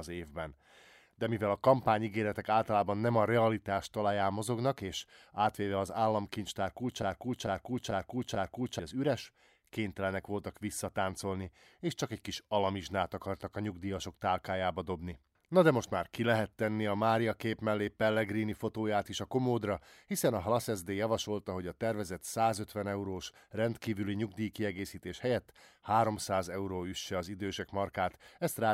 az évben. De mivel a kampányigéretek általában nem a realitás talaján mozognak, és átvéve az államkincstár kulcsát, az üres, kénytelenek voltak visszatáncolni, és csak egy kis alamizsnát akartak a nyugdíjasok tálkájába dobni. Na de most már ki lehet tenni a Mária kép mellé Pellegrini fotóját is a komódra, hiszen a Halasz SD javasolta, hogy a tervezett 150 eurós rendkívüli nyugdíjkiegészítés helyett 300 euró üsse az idősek markát, ezt